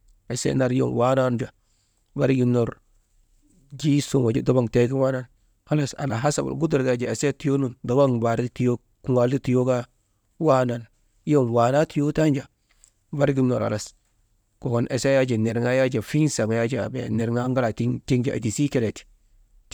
Esee nar yom waanan jaa bargin gissun wujaa daŋ tegin waanan halas alaa hasap alŋudurak yak jaa esee tiyoonun dabaŋ mbaar ti tiyoo, kuŋaal ti tiyoo kaa waanan yom waanaaa tiyoo tanja, barigin ner kokon esee yak jaa nirgaa jak jaa fiisaŋ yak jaa bee nirŋaa ŋalaa tiŋ edisii kelee ti,